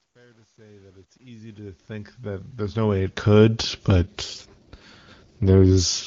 fair to say that it's easy to think that there's no way it could, but there's